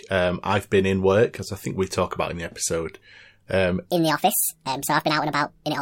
Um, I've been in work, as I think we talk about in the episode, um, in the office. Um, so I've been out and about in it